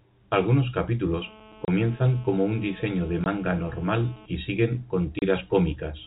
Algunos capítulos comienzan como un diseño de manga normal y siguen con tiras cómicas.